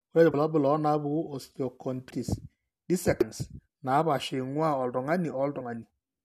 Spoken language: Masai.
Ore irbulabul onaapuku osteochondritis dissecans nepaasha eing'ua oltung'ani oltung'ani.